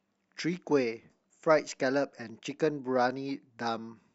Chwee Kueh Fried Scallop and Chicken Briyani Dum